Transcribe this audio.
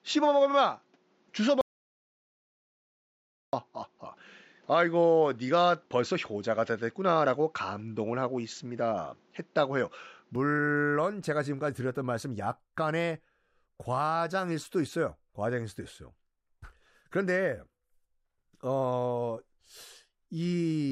씹어먹어, 마! 주워 허허허허. 아이고 네가 벌써 효자가 다 됐구나라고 감동을 하고 있습니다. 했다고 해요. 물론 제가 지금까지 드렸던 말씀 약간의 과장일 수도 있어요. 과장일 수도 있어요. 그런데 어 이